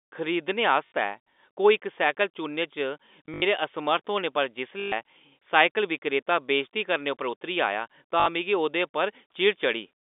खरीदने आस्तै कोई इक साइकल चुनने च मेरे असमर्थ होने पर जिसलै साइकल विक्रेता बेजती करने उप्पर उतरी आया तां मिगी ओह्‌दे उप्पर चिड़ चढ़ी।